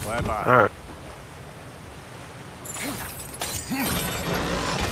Clever. All right.